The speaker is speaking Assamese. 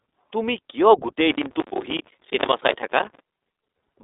তুমি কিয় গোটেই দিনটো বহি চিনেমা চাই থাকা?